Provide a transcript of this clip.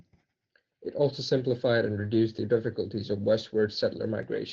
It also simplified and reduced the difficulties of westward settler migration.